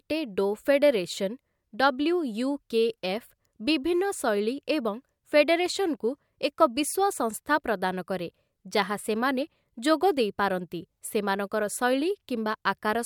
Do federation, WUKF. ବିଭିନ୍ନ ଶୈଳୀ ଏବଂ ଫେଡେରେସନ୍‌କୁ ଏକ ବିଶ୍ୱ ସଂସ୍ଥା ପ୍ରଦାନ କରେ ଯାହା ସେମାନେ ଯୋଗ ଦେଇପାରନ୍ତି, ସେମାନଙ୍କର ଶୈଳୀ କିମ୍ବା ଆକାର